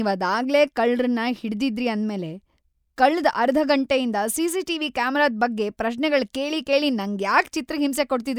ಅದಾಗ್ಲೇ ಕಳ್ರನ್ನ ಹಿಡ್ದಿದ್ರಿ ಅಂದ್ಮೇಲೆ ಕಳ್ದ್‌ ಅರ್ಧ ಘಂಟೆಯಿಂದ ಸಿ.ಸಿ.ಟಿ.ವಿ. ಕ್ಯಾಮೆರಾದ್ ಬಗ್ಗೆ ಪ್ರಶ್ನೆಗಳ್ನ ಕೇಳಿ ಕೇಳಿ ನಂಗ್ಯಾಕ್‌ ಚಿತ್ರಹಿಂಸೆ ಕೊಡ್ತಿದ್ರಿ